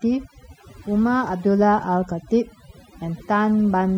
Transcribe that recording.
Umar Abdullah Al Khatib and Tan Ban